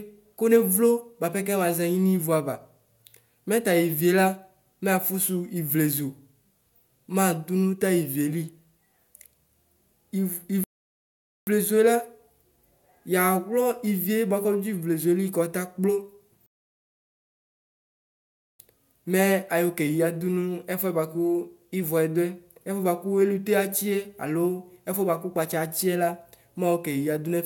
kʋnevlo bapɛ kɛmazɛ nyi nu ivʋava mɛ tayivie la mɛ afusu ivlezu mɛ adʋnʋ tayivieli. Ivlezuela yawlɔ ivie buaku ɔdu tayi ivlezueli kɔta kplɔ mɛ ayɔ keyadunu ɛfuɛ buaku ivʋɛdʋɛ ɛfuɛ buaku elute atsiɛ alo ɛfuɛ buaku kpatsa atsiɛla maoke yadu nu